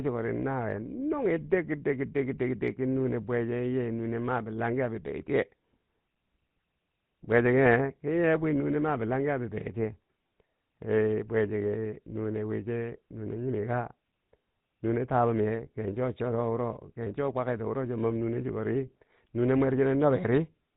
chikori. nawuye nunghi dik dik dik, kinune bweche yee nune ma bilangya bebei tiye, bweche ki eh, ki ye bwi nune ma bilangiya bi bei tiye? eh bweche ki, nune wiche nune nyimi ka? nune tabum yee. ke cho doro wuro ke cho kwaki to cho mob nune chikori nune mwer chinen noberi